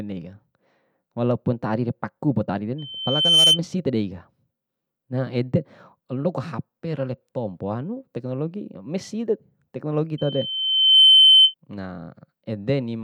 deika, walaopun ta arire pakupu ta ariren palam wara mesi ta deika. Na ede, ndoku hp ra lapto mpoamu teknologi, meside teknologi taude, na edeni